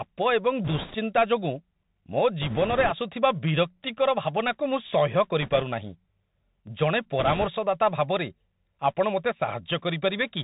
ଚାପ ଏବଂ ଦୁଶ୍ଚିନ୍ତା ଯୋଗୁଁ ମୋ ଜୀବନରେ ଆସୁଥିବା ବିରକ୍ତିକର ଭାବନାକୁ ମୁଁ ସହ୍ୟ କରିପାରୁନାହିଁ, ଜଣେ ପରାମର୍ଶଦାତା ଭାବରେ, ଆପଣ ମୋତେ ସାହାଯ୍ୟ କରିପାରିବେ କି?